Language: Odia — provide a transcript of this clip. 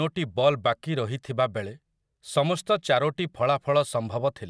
ତିନୋଟି ବଲ୍‌ ବାକି ରହିଥିବା ବେଳେ ସମସ୍ତ ଚାରୋଟି ଫଳାଫଳ ସମ୍ଭବ ଥିଲା